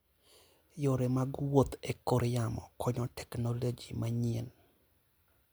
Yore mag wuoth e kor yamo konyo teknoloji manyien.